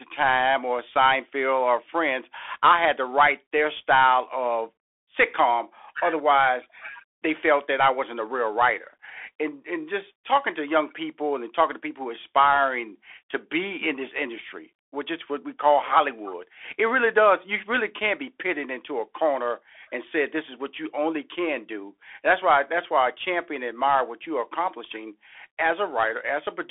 the time or Seinfeld or Friends. I had to write their style of sitcom, otherwise they felt that I wasn't a real writer. And and just talking to young people and talking to people who are aspiring to be in this industry, which is what we call Hollywood. It really does. You really can't be pitted into a corner and said this is what you only can do. that's why that's why I champion and admire what you are accomplishing as a writer, as a